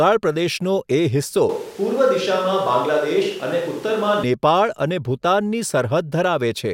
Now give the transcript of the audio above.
પ્રદેશનો એ હિસ્સો પૂર્વ દિશામાં બાંગ્લાદેશ અને ઉત્તરમાં નેપાળ અને ભૂતાનની સરહદ ધરાવે છે.